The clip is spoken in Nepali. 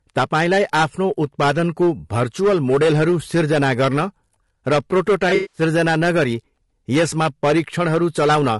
तपाईँलाई आफ्नो उत्पादनको भर्चुअल मोडेलहरू सिर्जना गर्न र प्रोटोटाइप सिर्जना नगरी यसमा परीक्षणहरू चलाउन